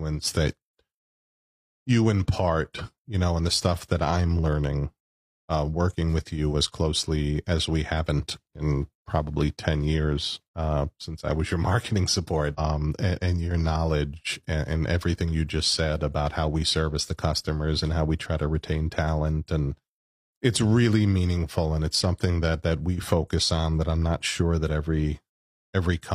that you impart, you know, and the stuff that I'm learning uh, working with you as closely as we haven't in probably 10 years uh, since I was your marketing support Um, and, and, your knowledge and, and, everything you just said about how we service the customers and how we try to retain talent and it's really meaningful and it's something that that we focus on that I'm not sure that every every